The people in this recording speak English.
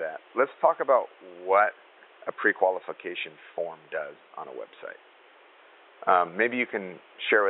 that, let's talk about what a pre-qualification form does on a website. Um, maybe you can share with